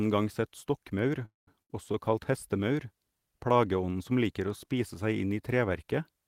noen gang sett stokkmaur, også kalt hestemaur, plageånden som liker å spise seg inn i treverket?